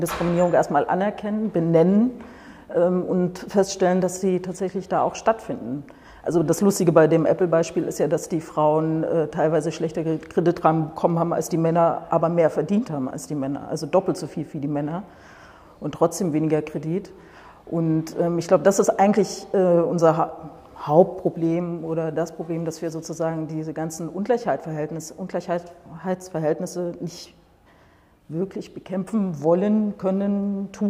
Diskriminierung erstmal anerkennen, benennen ähm, und feststellen, dass sie tatsächlich da auch stattfinden. Also das Lustige bei dem Apple-Beispiel ist ja, dass die Frauen äh, teilweise schlechter Kreditrahmen bekommen haben als die Männer, aber mehr verdient haben als die Männer, also doppelt so viel wie die Männer und trotzdem weniger Kredit. Und ähm, ich glaube, das ist eigentlich äh, unser ha Hauptproblem oder das Problem, dass wir sozusagen diese ganzen Ungleichheitsverhältnisse, Ungleichheitsverhältnisse nicht wirklich bekämpfen wollen, können,